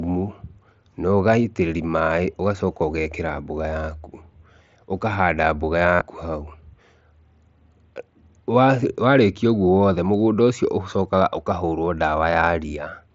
thumu na ũgaitĩrĩria maĩ ũgacoka ũgekĩra mboga yaku. Ũkahanda mboga yaku hau. Warĩkia ũguo wothe mũgũnda ũcio ũcokaga ũkahũrwo ndawa ya ria,